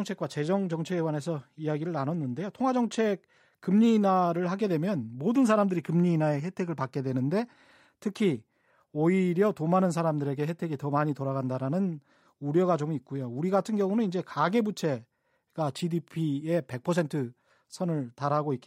정책과 재정 정책에 관해서 이야기를 나눴는데요. 통화 정책 금리 인하를 하게 되면 모든 사람들이 금리 인하의 혜택을 받게 되는데 특히 오히려 돈 많은 사람들에게 혜택이 더 많이 돌아간다라는 우려가 좀 있고요. 우리 같은 경우는 이제 가계 부채가 GDP의 100% 선을 달하고 있기